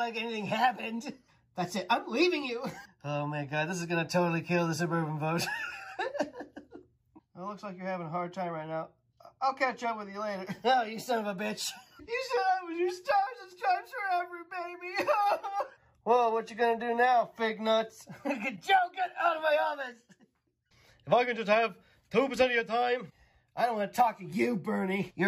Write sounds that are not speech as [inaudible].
like anything happened. That's it. I'm leaving you. [laughs] Oh my god, this is gonna totally kill the suburban vote. [laughs] it looks like you're having a hard time right now. I'll catch up with you later. No, oh, you son of a bitch. You said I was your stars and stripes forever, baby. Whoa, what you gonna do now, fig nuts? Get Joe, get out of my office! If I can just have 2% of your time, I don't want to talk to you, Bernie. You're